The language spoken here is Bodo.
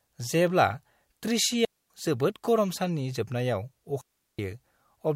जेब्ला त्रिचिआव जोबोद गरम साननि जोबनायाव हायो